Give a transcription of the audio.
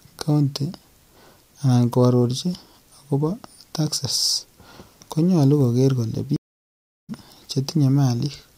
kaunti anan koarorchi agobo taxes ko nyolu koger kole bik Che tinye Malik